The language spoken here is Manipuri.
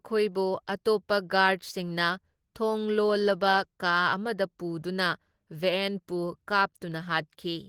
ꯃꯈꯣꯢꯕꯨ ꯑꯇꯣꯞꯄ ꯒꯥꯔꯗꯁꯤꯡꯅ ꯊꯣꯡ ꯂꯣꯜꯂꯕ ꯀꯥ ꯑꯃꯗ ꯄꯨꯗꯨꯅ ꯕꯦꯑꯦꯟꯠꯄꯨ ꯀꯥꯞꯇꯨꯅ ꯍꯥꯠꯈꯤ꯫